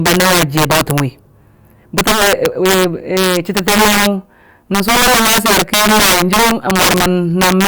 ba nəngnga jii a dautənwi bətə ge chətətamiyʊ nən nəngnga swer nan ban hanjim, mo